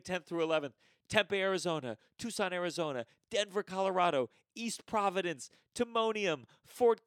10th through 11th. Tempe, Arizona, Tucson, Arizona, Denver, Colorado, East Providence, Timonium, Fort